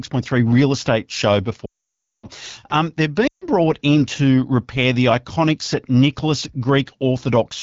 106.3 real estate show before Um, they've been brought in to repair the iconic St. Nicholas Greek Orthodox